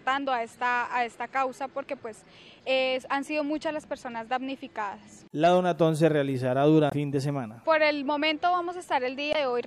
aportando a esta, a esta causa porque pues han sido muchas las personas damnificadas. La donatón se realizará durante fin de semana. Por el momento vamos a estar el día de hoy